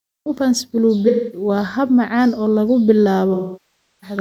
Muffins blueberry waa hab macaan oo lagu bilaabo